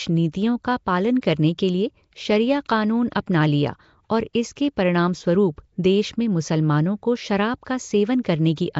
नीतियों का पालन करने के लिए शरिया कानून अपना लिया और इसके परिणामस्वरूप देश में मुसलमानों को शराब का सेवन करने की